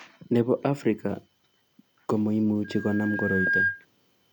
Nebo afrika komoimuchi konam koroitani